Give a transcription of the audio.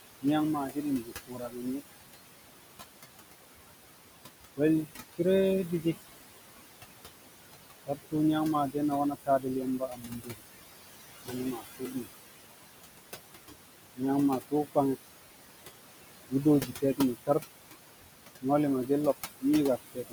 nyi̱ yang maashi̱ di̱ ni̱bi̱ ku̱u̱ra na nyi̱ e̱. Wo̱l cire di̱shi̱, kar tṵṵ nyi̱ yang maashi̱ e̱ na taadi̱l Yamba a munso di̱ ma nyi̱ maa tṵṵ bwi̱i̱r. Nyi̱ yang maa tṵṵ Kwange̱ wu̱ dooshi te̱ti̱mẹ kar nyu̱wo̱ li̱ma she̱, lo̱b nyi̱ yi̱kar tẹti̱mẹ